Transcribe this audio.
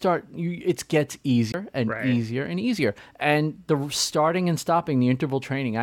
start, you, it gets easier and right. easier and easier. And the starting and stopping, the interval training